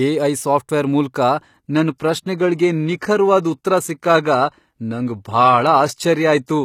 AI. Software ಮೂಲ್ಕ ನನ್ ಪ್ರಶ್ನೆಗಳ್ಗೆ ನಿಖರ್ವಾದ್ ಉತ್ರ ಸಿಕ್ಕಾಗ ನಂಗ್ ಭಾಳ ಆಶ್ಚರ್ಯ ಆಯ್ತು.